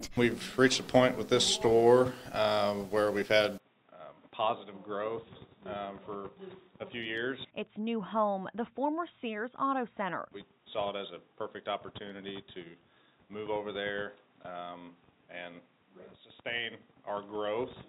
We've reached a point with this store uh, where we've had um, positive growth um, for a few years. Its new home, the former Sears Auto Center. We saw it as a perfect opportunity to move over there. Um, sustain our growth